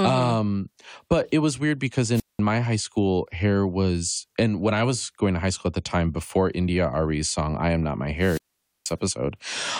Um, but it was weird because my high school, hair was, and when I was going to high school at the time, before India Arie's song "I Am Not My episode,